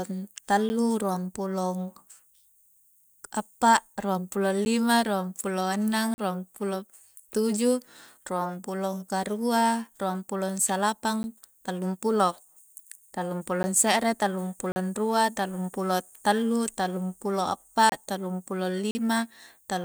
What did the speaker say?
tallu, ruang pulo appa, ruang pulo lima ruang pulo annang, ruang pulo tuju, ruang pulo karua, ruang pulo salapang, tallung pulo tallung pulo se're, tallung pulo rua tallung pulo tallu, tallung pulo appa, tallung pulo lima,